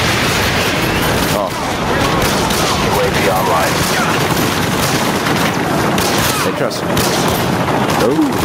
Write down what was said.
Oh. Interesting. Oh, look